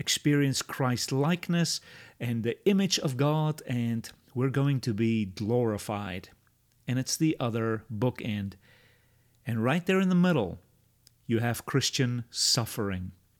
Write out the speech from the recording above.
experience Christ likeness and the image of God, and we're going to be glorified. And it's the other bookend. And right there in the middle, you have Christian suffering.